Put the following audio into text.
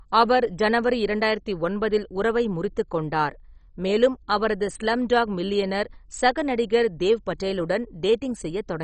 அவர் ஜனவரி இரண்டாயிரத்து ஒன்பதில் உறவை முறித்துக் கொண்டார், மேலும் அவரது ஸ்லம்டாக் மில்லியனர் சக நடிகர் தேவ் படேலுடன் டேட்டிங் செய்யத்